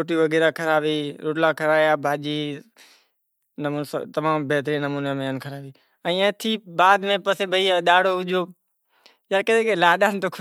اوگو منیں